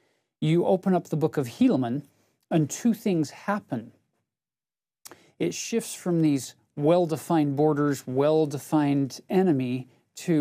You open up the book of Helaman, and two things happen. It shifts from these well defined borders, well defined enemy to